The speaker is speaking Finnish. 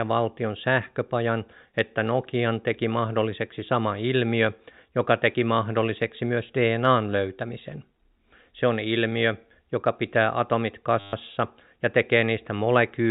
valtion sähköpajan että Nokian teki mahdolliseksi sama ilmiö, joka teki mahdolliseksi myös DNAn löytämisen – se on ilmiö, joka pitää atomit kasassa ja tekee niistä molekyylejä